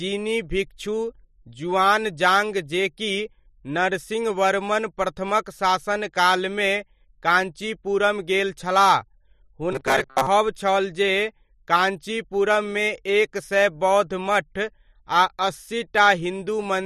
चीनी भिक्षु जुआनजाड़्ग, जे कि नरसिंहवर्मन प्रथमक शासनकाल मे काञ्चीपुरम गेल छलाह, हुनकर कहब छल जे, काञ्चीपुरममे एक सए बौद्ध मठ, आ अस्सीटा हिन्दू